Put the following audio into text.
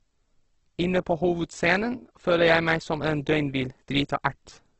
- Inne på Hovudscenen føler jeg meg som en døgnvill , drita ert.